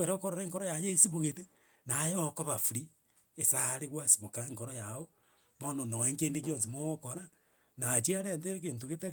okorora enkoro yaye esibogete, naaye okoba free, esa are gwasimoka engoro yago, bono nonye kende gionsi mogokora, nachia arente egento getari